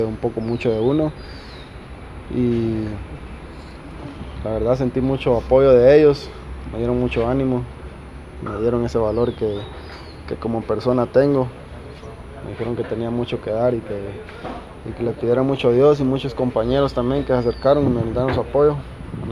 un poco mucho de uno y la verdad sentí mucho apoyo de ellos, me dieron mucho ánimo, me dieron ese valor que, como persona tengo. Me dijeron que tenía mucho que dar y que, que le pidiera mucho a Dios y muchos compañeros también que se acercaron y me dieron su apoyo. Una